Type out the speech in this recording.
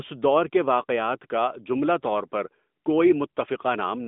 دور کے واقعات کا جملہ طور پر کوئی متفقہ نام